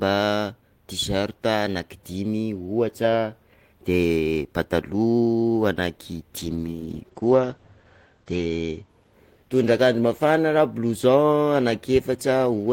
t-shirt anakidimy ohatra, de pataloha anakidimy koa, de mitondra akanjo mafana r'aho blouson anakiefatra